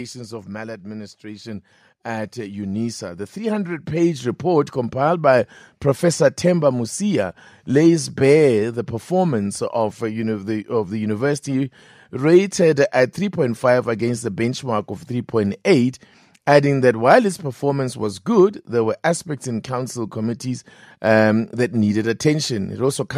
of maladministration at uh, UNISA. The 300 page report compiled by Professor Themba Mosia lays bare the performance of, uh, you know, the, of the university, rated at 3.5 against the benchmark of 3.8 adding that while his performance was good, there were aspects in council committees um, that needed attention. It also